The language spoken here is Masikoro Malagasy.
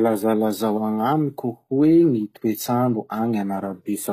lazalazao agnamiko hoe gny toetsandro agny an'Arabi